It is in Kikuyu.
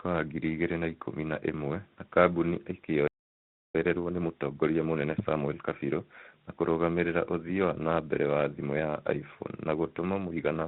wa ngiri igĩrĩ na ikumi na ĩmwe na kambuni akĩorererwo nĩ mũtongoria munene samuel kabiru na kũrũgamirira ũthii wa na mbele wa thimũ ya iphone na gũtũma mũigana